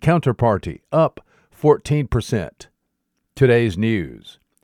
Counterparty up 14%. Today's news